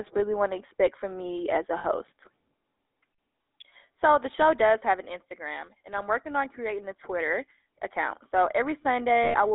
really want to expect from me as a host. So the show does have an Instagram, and I'm working on creating a Twitter account. So every Sunday, I will